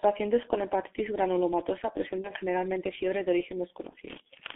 pacientes con hepatitis granulomatosa presentan generalmente fiebre de origen desconocido.